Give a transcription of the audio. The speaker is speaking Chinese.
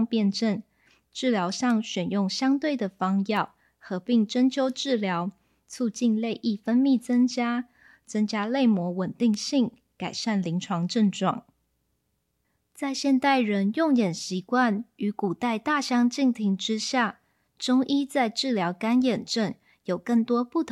辨证，治疗上选用相对的方药，合并针灸治疗，促进泪液分泌增加，增加泪膜稳定性，改善临床症状。在现代人用眼习惯与古代大相径庭之下，中医在治疗干眼症有更多不